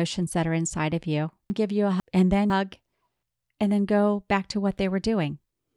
emotions that are inside of you and then give you a hug and then go back to what they were doing.